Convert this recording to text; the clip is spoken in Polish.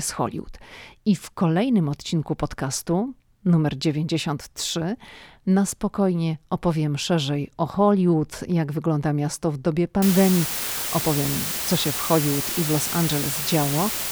z Hollywood. I w kolejnym odcinku podcastu, numer 93, na spokojnie opowiem szerzej o Hollywood, jak wygląda miasto w dobie pandemii, opowiem, co się w Hollywood i w Los Angeles działo,